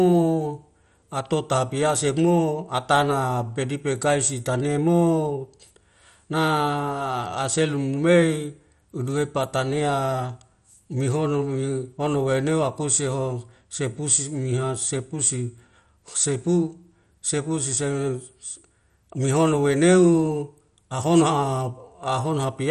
mo atota apiyase mo atana pedi pekai sitane mo na aselum we uduwe pata nea mehono me hono waenewa akuse ho sepusi miha sepusi sepu sepusi mehono waineo ahona'a ahona